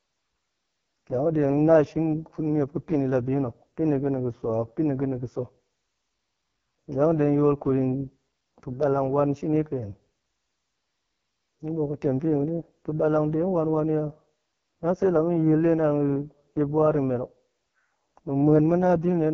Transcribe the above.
la ga̱de ga̱na shin kut ga̱ni ma̱p ga̱ pa̱ni la bi na̱, pa̱ ni bi na̱ swa pa̱ni ga̱na̱ ga̱ sa̱ la ga̱ muan de ga̱yol tong kwal yin pa̱balang wan shini ḵa̱n tong ga̱ buet ga̱ tem pa̱ ni ga̱fe pa̱ ɓa̱lang detong wanwani a, na sela ma̱ yil de naan ga̱ epwari menok ma̱ muan ma̱ na bi deno